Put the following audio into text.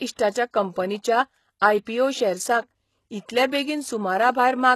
इश्टाच्या कंपनीच्या I. P. O. शॅर्सांक इतले बेगीन सुमराभायर